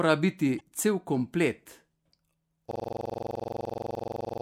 biti cel komplet,